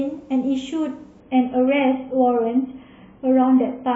and issued an arrest warrant around that